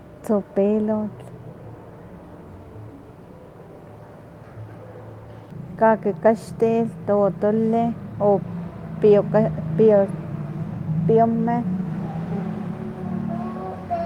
tzopilotl, kahki kaxtil, totolih, o pioka- pioka- piomeh.